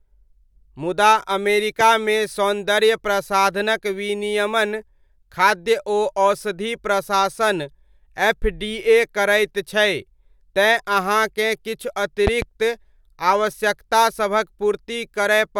मुदा अमेरिकामे सौन्दर्य प्रसाधनक विनियमन खाद्य ओ औषधि प्रशासन, एफ.डी.ए. करैत छै तेँ अहाँकेँ किछु अतिरिक्त आवश्यकतासभक पूर्ति करय